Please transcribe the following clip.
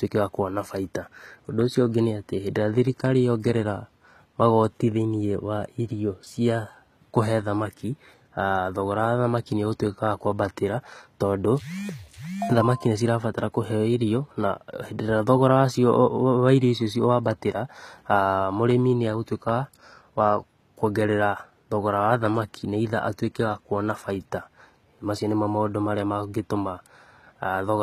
ahote kwona bainda. Ũndũ icio ũngĩ nĩ atĩ, hindĩ ĩrĩa thirikari yongerere igoti thĩiniĩ wa irio cia kũhe thamaki, thogora wa thamaki nĩ ũgũtuĩka wa kwambatĩra tondũ thamaki nĩ cirabata kũheyo irio, na hĩndĩ ĩrĩa thogora wa irio icio wambatĩra, mũrĩmi nĩ egũtuĩkaga wa kuongerera thogora wa thamaki, nĩ either atuĩke wa kuona bainda. Mau nĩmo matũmaga thogora